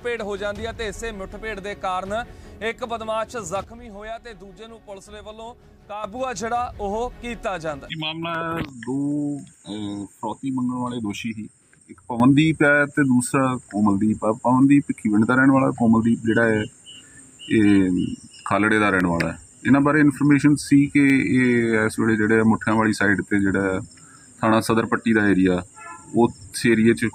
ਹੋ ਜਾਂਦੀ ਹੈ ਤੇ ਇਸੇ ਮੁੱਠਭੇੜ ਦੇ ਕਾਰਨ ਇੱਕ ਬਦਮਾਸ਼ ਜ਼ਖਮੀ ਹੋਇਆ ਤੇ ਦੂਜੇ ਨੂੰ ਪੁਲਿਸ ਦੇ ਵੱਲੋਂ ਕਾਬੂ ਆ ਜਿਹੜਾ ਉਹ ਕੀਤਾ ਜਾਂਦਾ ਇਹ ਮਾਮਲਾ ਦੋ ਫਰੋਤੀ ਮੰਗਣ ਵਾਲੇ ਦੋਸ਼ੀ ਸੀ ਇੱਕ ਪਵਨਦੀਪ ਹੈ ਤੇ ਦੂਸਰਾ ਕੋਮਲਦੀਪ ਹੈ ਪਵਨਦੀਪ ਖਿਵਣ ਦਾ ਰਹਿਣ ਵਾਲਾ ਕੋਮਲਦੀਪ ਜਿਹੜਾ ਹੈ ਇਹ ਖਾਲੜੇ ਦਾ ਰਹਿਣ ਵਾਲਾ ਹੈ ਇਹਨਾਂ ਬਾਰੇ ਇਨਫੋਰਮੇਸ਼ਨ ਸੀ ਕਿ ਇਹ ਇਸ ਵੇਲੇ ਜਿਹੜੇ ਮੁੱਠਿਆਂ ਵਾਲੀ ਸਾਈਡ ਤੇ ਜਿਹੜਾ ਥਾਣਾ ਸਦਰ ਪੱਟੀ ਦਾ ਏਰੀਆ ਉਸ ਏਰੀਏ 'ਚ